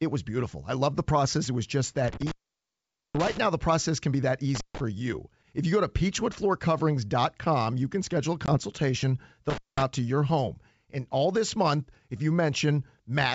It was beautiful. I love the process. It was just that now, the process can be that easy for you. If you go to peachwoodfloorcoverings.com, you can schedule a consultation. They'll out to your home. And all this month, if you mention Matt,